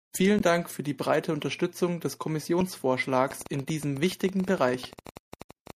Vielen Dank für die breite Unterstützung des Kommissionsvorschlags in diesem wichtigen Bereich.